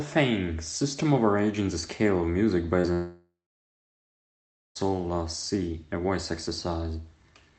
Solfaing system of arranging the scale of music by the sol, la, si a voice exercise.